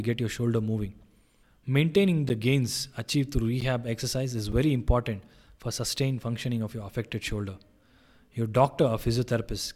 get your shoulder moving. Maintaining the gains achieved through rehab exercise is very important for sustained functioning of your affected shoulder. Your doctor or physiotherapist